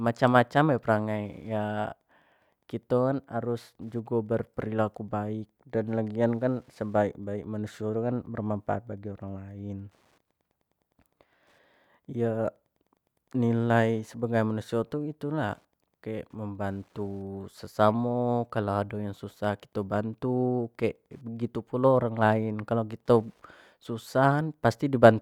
macam-macam perilaku baik dan lagian kan sebaik-baik manusia bermanfaat bagi orang lain ya nilai sebagai manusia itulah kayak membantu sesama kalau ada yang susah gitu bantu kayak gitu pula orang lain kalau gitu susah pasti dibantu